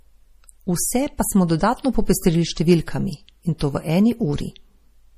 Vse pa smo dodatno popestrili s številkami, in to v eni uri.